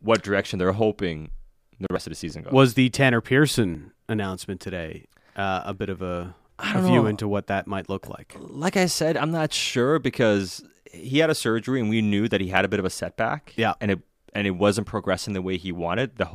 what direction they're hoping the rest of the season goes. Was the Tanner Pearson announcement today uh, a bit of a, a view know. into what that might look like? Like I said, I'm not sure because he had a surgery and we knew that he had a bit of a setback. Yeah, and it and it wasn't progressing the way he wanted. The